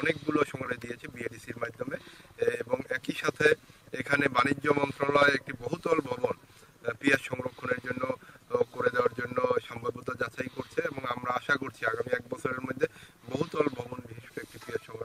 অনেকগুলো করে দিয়েছে বিএড মাধ্যমে এবং একই সাথে এখানে বাণিজ্য মন্ত্রণালয় একটি বহুতল ভবন পিয়াজ সংরক্ষণের জন্য করে দেওয়ার জন্য সম্ভাব্যতা যাচাই করছে এবং আমরা আশা করছি আগামী এক বছরের মধ্যে বহুতল ভবন বিশিষ্ট একটি সংরক্ষণ